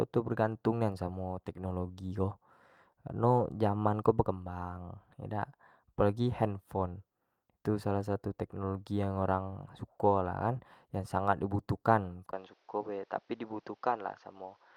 tu bergantung nian samo teknologi ko kareno zaman ko berkembang yo dak apo lagi handphone itu salah satu teknologi yang orang suko gitu kan, yang orang sangat butuhkan, bukan suko bae tapi sangat di butuhkan samo